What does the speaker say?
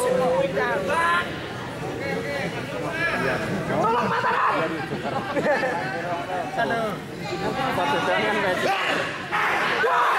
Tolong mata Aduh. Satu jangan kayak